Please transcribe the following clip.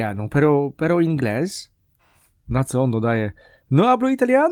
pero, pero inglés. Na co on dodaje No hablo italiano?